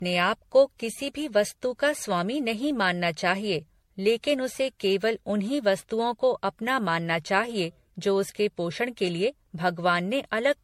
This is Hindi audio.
आपको किसी भी वस्तु का स्वामी नहीं मानना चाहिए लेकिन उसे केवल उन्हीं वस्तुओं को अपना मानना चाहिए जो उसके पोषण के लिए भगवान ने अलग